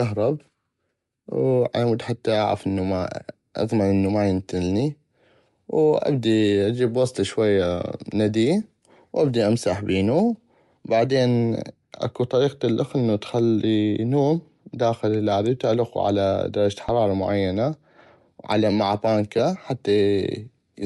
الكهرب علمود حتى اضمن ما ينتلني وابدي اجيب وصلي شوية ندي وابدي امسح بينو. بعدين اكو طريقة الخ انو تخلي نوم داخ الهذي وتعلقو على درجة حرارة معينة مع بانكة علمود